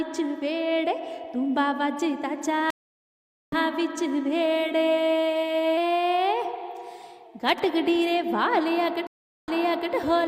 ਵਿੱਚ ਵੇੜੇ ਤੂੰ ਬਾਵਾਜੇ ਦਾ ਜਾਲ ਵਿੱਚ ਵੇੜੇ ਘਟ ਗਡੀਰੇ ਵਾਲਿਆ ਘਟ ਹੌਲੀ